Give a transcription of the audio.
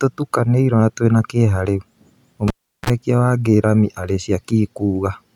"Nĩtũtukanĩirwo na twĩna kĩeha rĩu," mũmererekia wa Ngĩramĩ Arĩcia Ki kuuga.